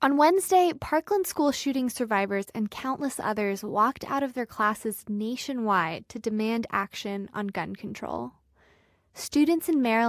On Wednesday, Parkland school shooting survivors and countless others walked out of their classes nationwide to demand action on gun control. Students in